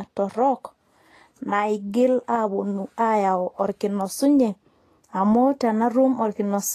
torrok naigil aponu ayau orkinosunye amu tenatum orkinosunye